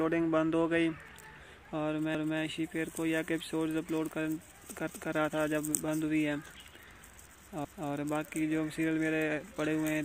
uploading बंद हो गई और मैं इसी पेयर को या के एपिसोड्स अपलोड कर कर रहा था जब बंद हुई है और बाकी जो सीरियल मेरे पड़े हुए हैं